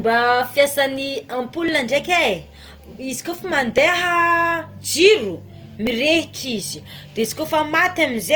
fiasa ny ampola ndreky é izy ko efa mandeha jiro mirehitra izy de izy ko rehefa maty amizay